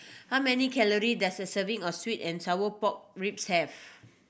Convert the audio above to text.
how many calorie does a serving of sweet and sour pork ribs have